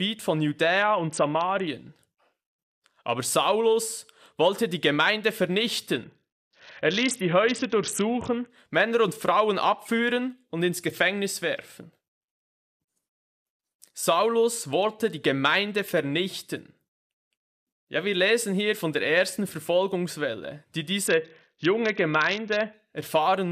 Gebiet von Judäa und Samarien. Aber Saulus wollte die Gemeinde vernichten. Er ließ die Häuser durchsuchen, Männer und Frauen abführen und ins Gefängnis werfen. Saulus wollte die Gemeinde vernichten. Ja, wir lesen hier von der ersten Verfolgungswelle, die diese junge Gemeinde erfahren